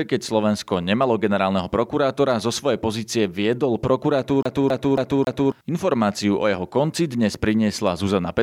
keď Slovensko nemalo generálneho prokurátora, zo svojej pozície viedol prokuratúru. Informáciu o jeho konci dnes priniesla Zuzana